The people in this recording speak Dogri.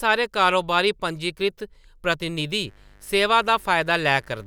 सारे कारोबारी पंजीकृत प्रतिनिधि सेवा दा फायदा लै करदे